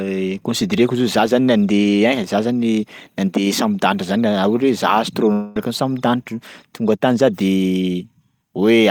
Considereko zao za zany nandeha ehe za zany nandeha sambon-danitra zany raha ohatry hoe za astronaute niaraka sambon-danitra io tonga tany za de hoe